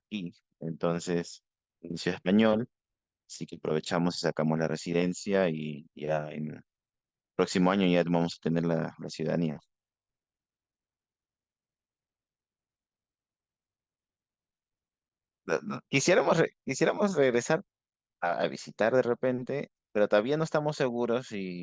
aquí, entonces inició español, así que aprovechamos y sacamos la residencia y ya en el próximo año ya vamos a tener la la ciudadanía. No, no, Quisiéramos, re- quisiéramos regresar a, a visitar de repente, pero todavía no estamos seguros si